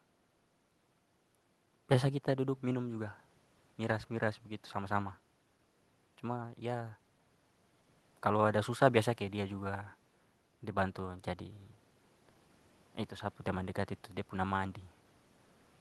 biasa kita duduk minum juga. Miras-miras begitu sama-sama. Cuma kalau ada susah biasa ke dia juga, da bantu itu sa pu teman dekat itu dia pu nama andi.